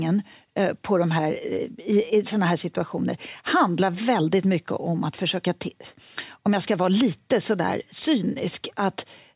Eh, på de här, eh, i, i såna här situationer handlar väldigt mycket om att försöka, om jag ska vara lite så där cynisk, att